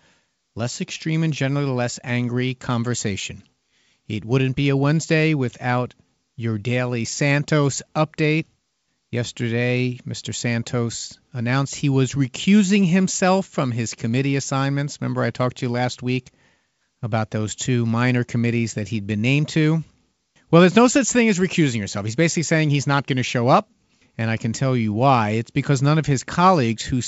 less extreme, and generally less angry conversation. It wouldn't be a Wednesday without your daily Santos update. Yesterday, Mr. Santos announced he was recusing himself from his committee assignments. Remember, I talked to you last week about those two minor committees that he'd been named to. Well, there's no such thing as recusing yourself. He's basically saying he's not going to show up and I can tell you why. It's because none of his colleagues who